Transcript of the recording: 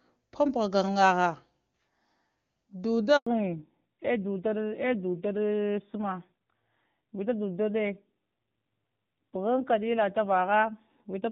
mpanpahaka ta ghəŋha duda ghəŋge eh dutada eh dutada sama vita duddade pahanka dila tavaha vita